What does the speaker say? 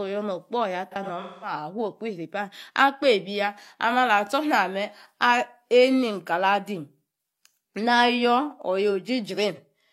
oyor no okpoor ya ta nome afu okpo iripa akpebiya ama la tsor na meh ar einim kala adimm na yor oyah'o jrijra aim